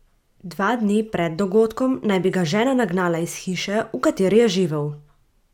Dva dni pred dogodkom naj bi ga žena nagnala iz hiše, v kateri je živel.